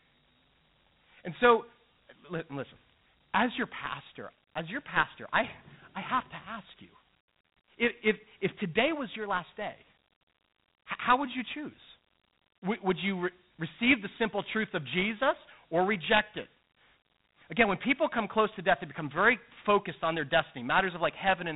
And so, listen, as your pastor, as your pastor, I, I have to ask you if, if, if today was your last day, how would you choose? Would you re- receive the simple truth of Jesus or reject it? Again, when people come close to death, they become very focused on their destiny. Matters of like heaven and